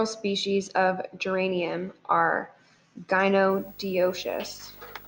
species of "Geranium" are gynodioecious.